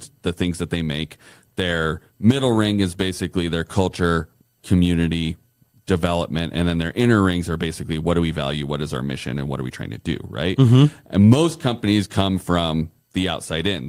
the things that they make. Their middle ring is basically their culture, community, development and then their inner rings are basically what do we value what is our mission and what are we trying to do right mm-hmm. and most companies come from the outside in